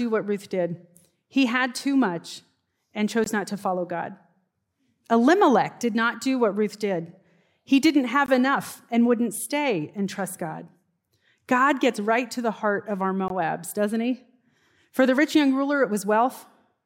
do what Ruth did. He had too much and chose not to follow God. Elimelech did not do what Ruth did. He didn't have enough and wouldn't stay and trust God. God gets right to the heart of our Moabs, doesn't he? For the rich young ruler, it was wealth,